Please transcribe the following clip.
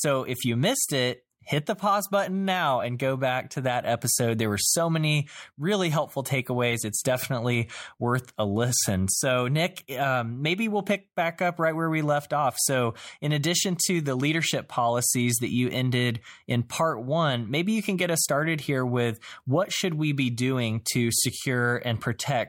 So, if you missed it, hit the pause button now and go back to that episode. There were so many really helpful takeaways. It's definitely worth a listen. So, Nick, um, maybe we'll pick back up right where we left off. So, in addition to the leadership policies that you ended in part one, maybe you can get us started here with what should we be doing to secure and protect